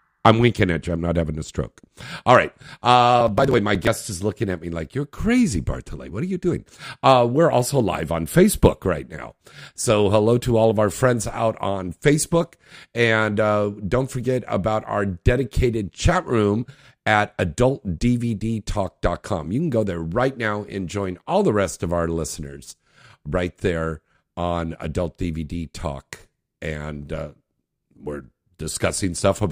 I'm winking at you. I'm not having a stroke. All right. Uh, by the way, my guest is looking at me like, you're crazy, Bartolet. What are you doing? Uh, we're also live on Facebook right now. So, hello to all of our friends out on Facebook. And uh, don't forget about our dedicated chat room at adultdvdtalk.com. You can go there right now and join all the rest of our listeners right there on Adult DVD Talk. And uh, we're discussing stuff